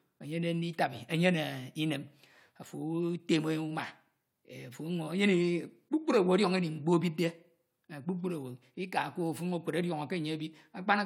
Biyemde nditabi enyene inem afo. utem e uma afo ọnyuñ enyene ini kpukpru owu ọdiọñọ ini mkpo ebidde kpukpru oro ika ko ofo ọnyun okud ke enye ebid akpan